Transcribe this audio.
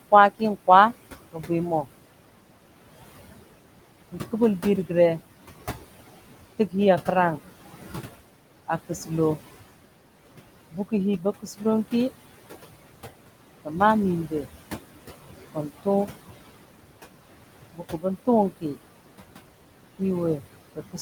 bonkwa ki kwa robwi, mo n'kəbəl tir gore fɨk hiiya kərang a kəgəlo buko hii ba gəsolongki ko maa mimbe konʊ bukə bon tʊwʊ, ki hiiwi ka